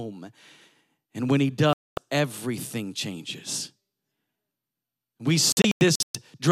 And when he does, everything changes. We see this